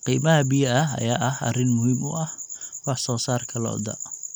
Qiimaha biyaha ayaa ah arrin muhiim u ah wax soo saarka lo'da.